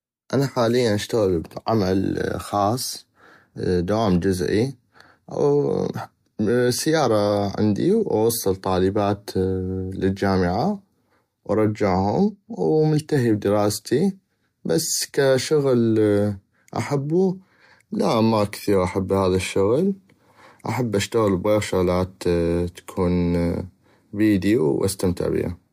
انا حاليا اشتتغل بعمل خاص بدوام جزئي سيارة عندي اوصل طالبات للجامعة وارجعهم. وملتهي بدراستي، بس كشغل احبو لا ما كثيغ احبو هذا الشغل احب اشتغل بغيغ شغلات تكون بيدي واستمتع بيها